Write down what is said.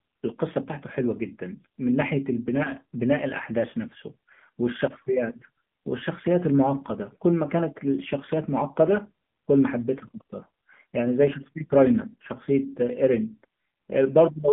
القصه بتاعته حلوه جدا من ناحيه البناء بناء الاحداث نفسه والشخصيات والشخصيات المعقده كل ما كانت الشخصيات معقده كل ما حبيتها اكتر يعني زي شخصيه راينر شخصيه ايرين برضه لو